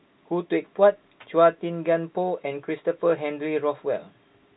Khoo Teck Puat Chua Thian Poh and Christopher Henry Rothwell